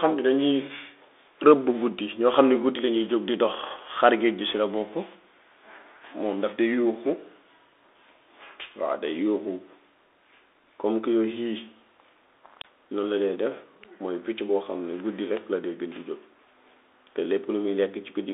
xam ne dañuy rëbb guddi, yoo xam ni guddi lañuy jóg di dox; xar-géej ci la bokk moom daf dee yuuxu waaw day yuuxu comme que hii lool la dee def mooy picc boo xam ne guddi rekk la dee bugg di jóg. Te lépp lu muy lekk ci guddi